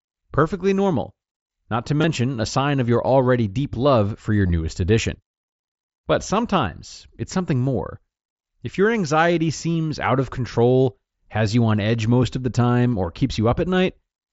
Perfectly normal, not to mention a sign of your already deep love for your newest addition. But sometimes it's something more. If your anxiety seems out of control, has you on edge most of the time, or keeps you up at night,